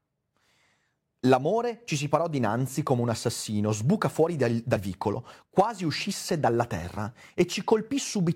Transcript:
L'amore ci si parò dinanzi come un assassino, sbuca fuori dal, dal, vicolo, quasi uscisse dalla terra, e ci colpì subito